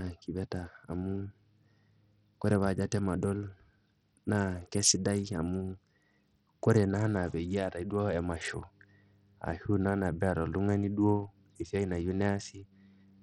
kipeta amu kore paajo atem adol kore naa peetai emasho esiai neyieu neesi